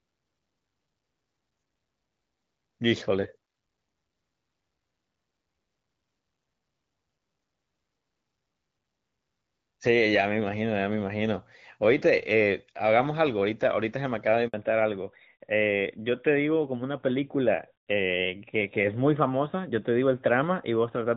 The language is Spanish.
Híjole. Sí, ya me imagino, ya me imagino. Oíste, eh, hagamos algo, ahorita, ahorita se me acaba de inventar algo. Eh, yo te digo como una película eh, que, que es muy famosa, yo te digo el trama y vos tratás